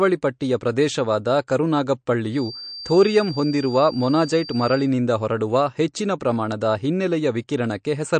ಪಟ್ಟಿಯ ಪ್ರದೇಶವಾದ ಕರುನಾಗಪ್ಪಳ್ಳಿಯು, ಥೋರಿಯಂ ಹೊಂದಿದ ಮೊನಾಜೈಟ್ ಮರಳಿನಿಂದ ಹೊರಡುವ ಹೆಚ್ಚಿನ ಪ್ರಮಾಣದ ಹಿನ್ನೆಲೆಯ ವಿಕಿರಣಕ್ಕೆ